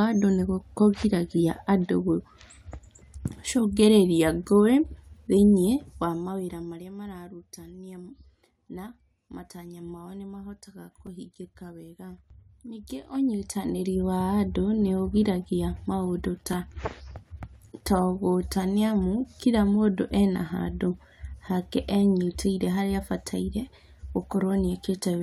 andũ nĩkũgiragia andũ gũcũngĩrĩria ngũĩ thĩiniĩ wa mawĩra marĩa mararuta nĩamu na matanya mao nĩmahotaga kũhingĩka wega. Ningĩ ũnyitanĩri wa andũ nĩũgiragia maũndũ ta ta ũgũta nĩ amu kira mũndũ ena handũ hake enyitĩire harĩa abataire gũkorwo nĩekĩte